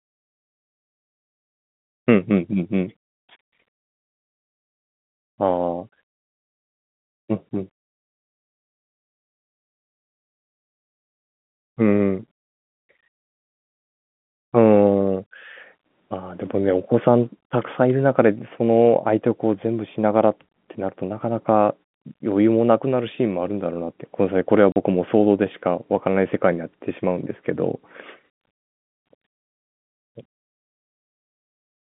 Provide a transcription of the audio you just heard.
うん、うん、うん、うん。ああ、うん、うん、うん、うん。ああ、でもね、お子さんたくさんいる中で、その相手をこう全部しながらってなると、なかなか余裕もなくなるシーンもあるんだろうなって、この際、これは僕も想像でしかわからない世界になってしまうんですけど、